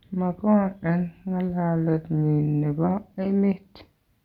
Magoha en ngalalet nyin nebo emeet